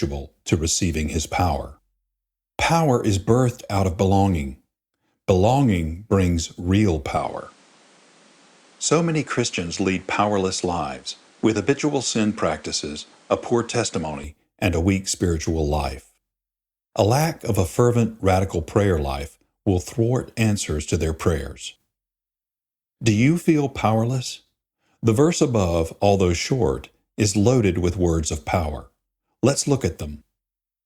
to receiving his power. Power is birthed out of belonging. Belonging brings real power. So many Christians lead powerless lives with habitual sin practices, a poor testimony, and a weak spiritual life. A lack of a fervent, radical prayer life will thwart answers to their prayers. Do you feel powerless? The verse above, although short, is loaded with words of power. Let's look at them.